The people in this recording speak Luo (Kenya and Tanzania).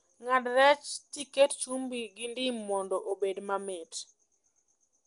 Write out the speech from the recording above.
Ng'ad rech tiket chumbi gi ndim mondo obed mamit